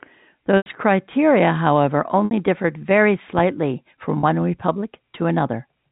Those criteria, however, only differed very slightly from one republic to another.